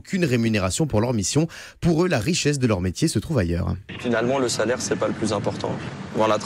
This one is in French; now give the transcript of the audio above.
aucune rémunération pour leur mission. Pour eux, la richesse de leur métier se trouve ailleurs. Finalement, le salaire, c'est pas le plus important. Voilà,